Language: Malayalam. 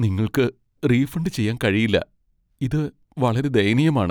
നിങ്ങൾക്ക് റീഫണ്ട് ചെയ്യാൻ കഴിയില്ല, ഇത് വളരെ ദയനീയമാണ്.